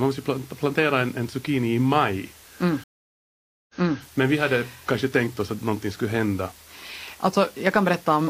Man måste ju plantera en, en zucchini i maj. Mm. Men vi hade kanske tänkt oss att någonting skulle hända. Alltså, jag kan berätta om,